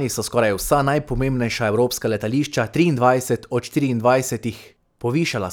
so skoraj vsa najpomembnejša evropska letališča triindvajset od štiriindvajsetih povišala